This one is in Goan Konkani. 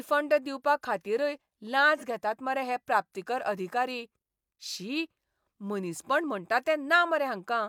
रिफंड दिवपाखातीरय लांच मागतात मरे हे प्राप्तीकर अधिकारी. शी, मनीसपण म्हणटा तें ना मरे हांकां!